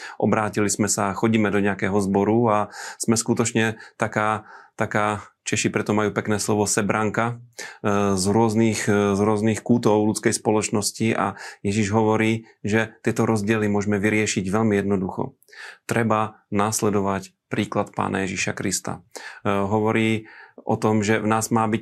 obrátili sme sa, chodíme do nejakého zboru a sme skutočne taká taká, Češi preto majú pekné slovo sebranka e, z rôznych, e, z rôznych kútov ľudskej spoločnosti a Ježiš hovorí, že tieto rozdiely môžeme vyriešiť veľmi jednoducho. Treba následovať príklad pána Ježiša Krista. E, hovorí o tom, že v nás má byť